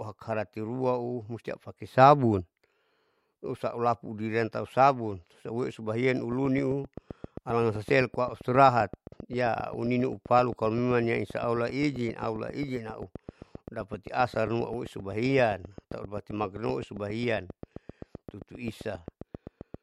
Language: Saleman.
akharati uao musti aupaki sabun terus aulapu diriam tausabun soie subahian uluni alangan sasela koa auistirahat iya auninu upalu kalomemang nia insaya allah ijin alllah ijin au dapatin asarnuma auweu subahian taubati magnu subahian tut isa,